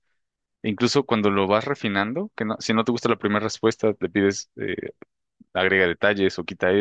e incluso cuando lo vas refinando, que no, si no te gusta la primera respuesta, te pides... eh, agrega detalles o quita